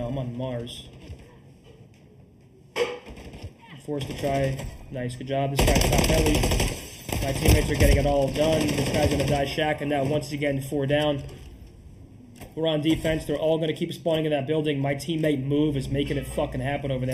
I'm on Mars. I'm forced to try. Nice, good job. This guy's top heli. My teammates are getting it all done. This guy's going to die Shaq, and now once again, four down. We're on defense. They're all going to keep spawning in that building. My teammate Move is making it fucking happen over there,